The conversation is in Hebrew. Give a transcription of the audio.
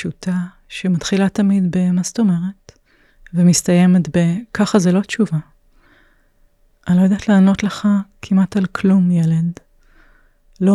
הפשוטה, שמתחילה תמיד ב"מה זאת אומרת?" ומסתיימת ב"ככה זה לא תשובה". אני לא יודעת לענות לך כמעט על כלום, ילד. לא